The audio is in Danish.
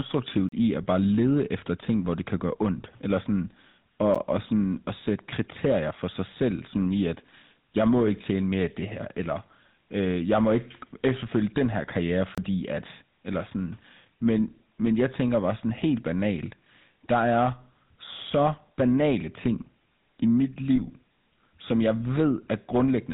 konstruktivt i at bare lede efter ting, hvor det kan gøre ondt. Eller sådan, og, og sådan at sætte kriterier for sig selv, som i at, jeg må ikke tjene mere af det her, eller øh, jeg må ikke efterfølge den her karriere, fordi at, eller sådan, men men jeg tænker bare sådan helt banalt. Der er så banale ting i mit liv, som jeg ved er grundlæggende